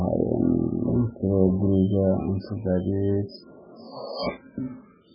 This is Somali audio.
ahaayeen kirada guriga, cunto, gaadiid,